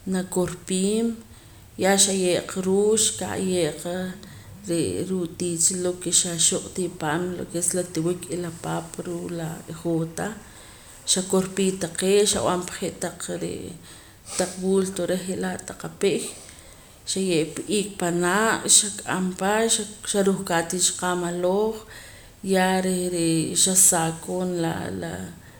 nakorpiim ya xaye'qa ruu' xka aye'qa re' ruu' tiicha lo ke xaxuq'tii cha paam lo ke es la tiwik y la paapa y la ejoota xakorpii taqee' xab'an pa je' taq re' taq vulto reh je'laa' taq api'y xaye'pa iik panaa' xak'am pa xaruhkaa tii cha pa amaloj ya reh ree' xasakoon laa